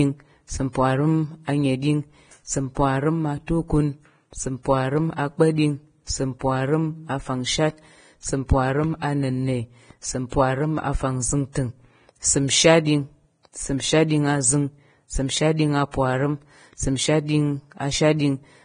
ìsəm aparəm aneɗing, ìsəm parəm atukun, ìsəm aparəm akpa̱ɗing, ìsəm parəm afangshat, ìsəm parəm ana̱nne, ìsəm parəm afangzəngtəng, ìsəm shatɗing ìsəm shatɗing azəng, ìsəm shatɗing aparəm, ìsəm shatding ashatɗing,